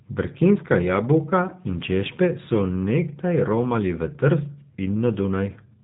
Brkinska jabolka in češpe so nekdaj romali v Trst in na Dunaj.